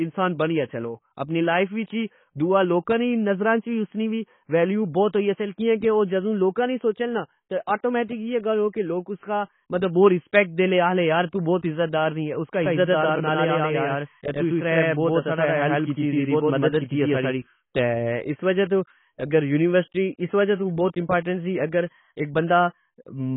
انسان بنی گچھنا. اپنی لائف وچ وی دوا لوکا نی نظرا وچ اسنی وی ویلیو بوت ہوئی گچھے .کینا جدو لوکا نیا سوچہ نا آٹومیٹک ایہ گل ہو کہ لوک اسکا بوت ریسپیکٹ دیلے آکھنے ,تو بوت ازت دار دی اسکا ازت دار بنان لے آکھنے یار تو اس طرع بوت ساڑی ہیلپ کیتی سی مدد کیتی سی اس وجہ تو اگر یونیورسٹی اس وجہ تو بوت امپارٹنٹ سی اک بندا